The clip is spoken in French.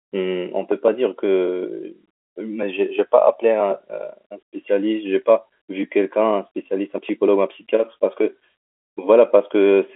hum, on peut pas dire que. Mais j'ai j'ai pas appelé un, euh, un spécialiste, j'ai pas vu quelqu'un, un spécialiste, un psychologue, un psychiatre parce que voilà, parce que